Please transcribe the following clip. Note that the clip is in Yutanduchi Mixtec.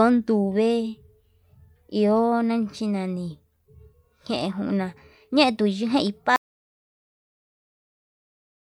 nduvee iho nanchina nii ñei njuna ñeitu tuu vei kua